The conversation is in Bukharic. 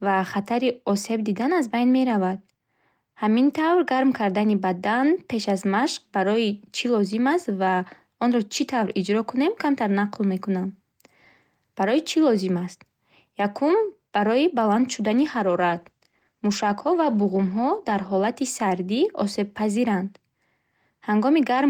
ва хатари осеб дидан аз байн меравад. Ҳамин тавр гарм кардани бадан пеш аз машқ барои чи лозим аст ва онро чи тавр иҷро кунем камтар накл мекунам. Барои чи лозим аст? Якум барои баланд шудани ҳарорат. Мушакҳо ва буғумҳо дар ҳолати сардӣ осебпазиранд. Ҳангоми гарм